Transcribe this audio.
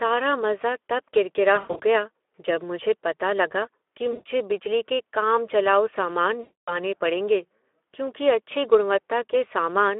सारा मज़ा तब किरकिरा हो गया जब मुझे पता लगा कि मुझे बिजली के काम चलाऊ सामान लगवाने पड़ेंगे क्योंकि अच्छी गुणवत्ता के सामान